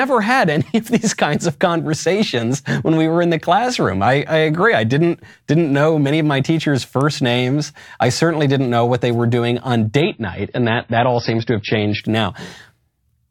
never had any of these kinds of conversations when we were in the classroom. I, I, agree. I didn't didn't know many of my teachers' first names. I certainly didn't know what they were doing on date night, and that that all seems to have changed now.